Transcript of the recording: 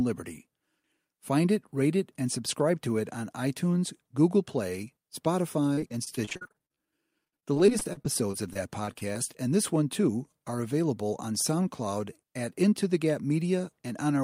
liberty. Find it, rate it, and subscribe to it on iTunes, Google Play, Spotify, and Stitcher. The latest episodes of that podcast, and this one too, are available on SoundCloud at Into the Gap Media and on our